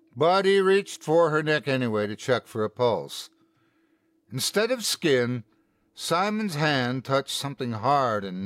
but he reached for her neck anyway to check for a pulse. Instead of skin, Simon's hand touched something hard and